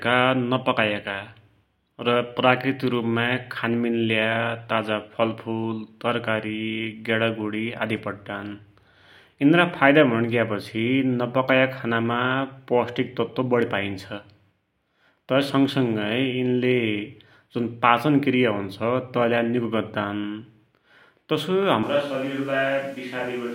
नपाकायाका, र प्राकृतिक रुपमा खान मिल्या ताजा फलफुल, तरकारी, गेडागुडी आदी पड्डान । यिनरा फइदा भुणिग्यापाछा नपकाया खानामा पौष्टिक तत्व बढी पाइन्छ । तै संगसंगै यिनले पाचन क्रिया हुन्छ तैलाइ निको गद्दान । तसोइ हमरा शरीरलाई विशादिबठे